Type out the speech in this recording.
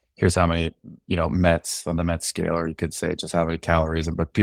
here's how many, you know, METs on the MET scale, or you could say just how many calories. And but people